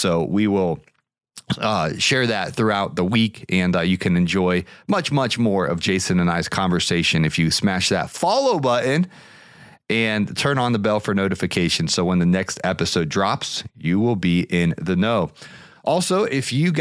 So we will uh, share that throughout the week, and uh, you can enjoy much, much more of Jason and I's conversation if you smash that follow button and turn on the bell for notifications so when the next episode drops, you will be in the know. Also, if you